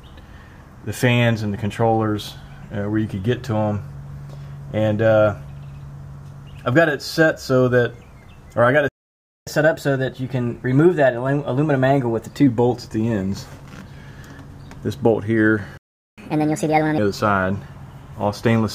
the fans and the controllers uh, where you could get to them. And uh, I've got it set so that or I got it set up so that you can remove that aluminum angle with the two bolts at the ends this bolt here and then you'll see the other one on the other side all stainless